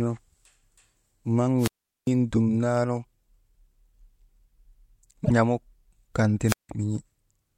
maŋ dumnaanu n̰amuk kan ta min̰i,